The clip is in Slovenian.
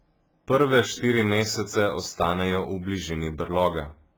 Prve štiri mesece ostanejo v bližini brloga.